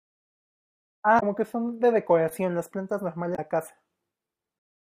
ah, como que son de decoración, las plantas normales la casa,